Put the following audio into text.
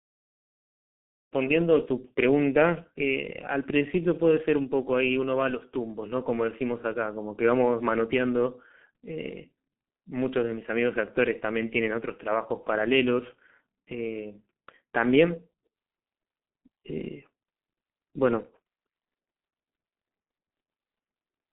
Pero bueno, respondiendo a tu pregunta, eh, al principio puede ser un poco ahí, uno va a los tumbos, ¿no? Como decimos acá, como que vamos manoteando. eh, muchos de mis amigos actores también tienen otros trabajos paralelos. eh, también, eh, bueno,